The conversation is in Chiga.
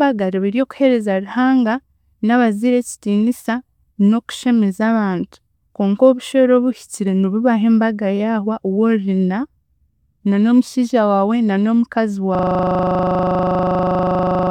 ry'embaga riba ry'okuheereza Ruhanga n'abaziire ekitiinisa n'okushemeza abantu, konka obushwere obuhikire nibubaho embaga yaahwa woorina na n'omushiija waawe na n'omukazi